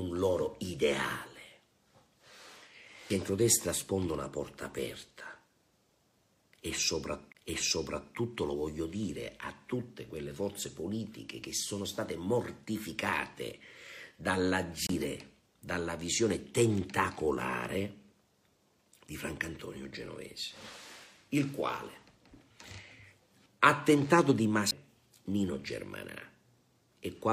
un loro ideale. centrodestra sponda una porta aperta, e soprattutto lo voglio dire a tutte quelle forze politiche che sono state mortificate dall'agire, dalla visione tentacolare di Francantonio Genovese, il quale ha tentato di massacrare Nino Germanà e